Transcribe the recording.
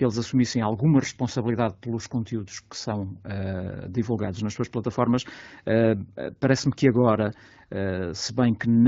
eles assumissem alguma responsabilidade pelos conteúdos que são divulgados nas suas plataformas. Parece-me que agora, se bem que